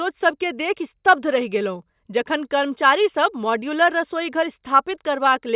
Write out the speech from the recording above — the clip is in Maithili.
कॉकरोचसभकेँ देखि स्तब्ध रहि गेलहुँ जखन कर्मचारीसभ मॉड्यूलर रसोईघर स्थापित करबाक